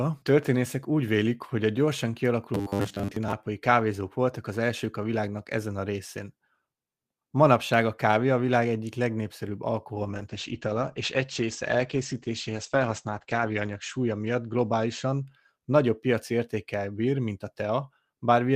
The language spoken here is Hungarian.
Történészek úgy vélik, hogy a gyorsan kialakuló konstantinápolyi kávézók voltak az elsők a világnak ezen a részén. Manapság a kávé a világ egyik legnépszerűbb alkoholmentes itala, és egy csésze elkészítéséhez felhasznált kávéanyag súlya miatt globálisan nagyobb piaci értékkel bír, mint a tea, bár